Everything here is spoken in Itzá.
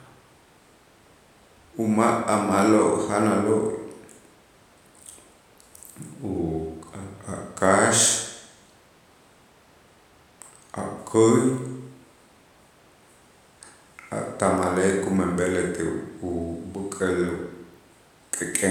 uma' a' ma'lo' janaloo' u a' kax, a' käy, a' tamalej kumenb'el este u- ub'äk'el k'ek'en,